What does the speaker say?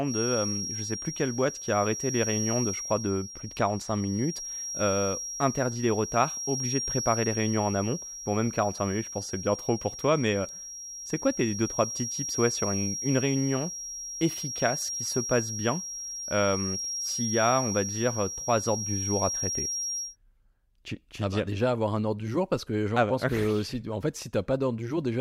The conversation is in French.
de, euh, je sais plus quelle boîte qui a arrêté les réunions de, je crois, de plus de 45 minutes. Euh, interdit les retards, obligé de préparer les réunions en amont. Bon, même 45 minutes, je pense c'est bien trop pour toi, mais euh, c'est quoi tes deux, trois petits tips ouais, sur une, réunion efficace qui se passe bien euh, s'il y a, on va dire, trois ordres du jour à traiter ah bah, déjà avoir un ordre du jour parce que je ah bah, pense que si, en fait si t'as pas d'ordre du jour déjà